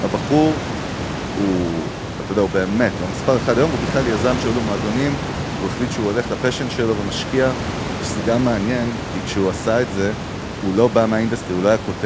הבחור הוא... ואתה יודע, הוא באמת, הוא המספר אחד היום, והוא בכלל יזם שהיו לו מועדונים, והוא החליט שהוא הולך לפשן שלו ומשקיע, ושזה גם מעניין, כי כשהוא עשה את זה, הוא לא בא מהאינדסטרי, הוא לא היה כותב